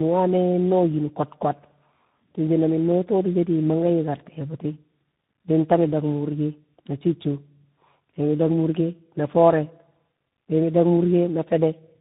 mi wani noo yin kwat kwat nag toodo she di mangke yikar tee buti, din ta mi dakum wurke na cicco, be mi dakum wurke na fore be mi dakum wurke na fede